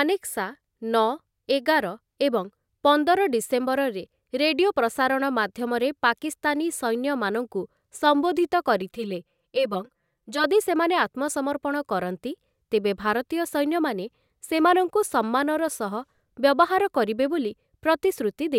ମାନେକ୍‌ଶା ନଅ, ଏଗାର ଏବଂ ପନ୍ଦର ଡିସେମ୍ବରରେ ରେଡିଓ ପ୍ରସାରଣ ମାଧ୍ୟମରେ ପାକିସ୍ତାନୀ ସୈନ୍ୟମାନଙ୍କୁ ସମ୍ବୋଧିତ କରିଥିଲେ ଏବଂ ଯଦି ସେମାନେ ଆତ୍ମସମର୍ପଣ କରନ୍ତି ତେବେ ଭାରତୀୟ ସୈନ୍ୟମାନେ ସେମାନଙ୍କୁ ସମ୍ମାନର ସହ ବ୍ୟବହାର କରିବେ ବୋଲି ପ୍ରତିଶ୍ରୁତି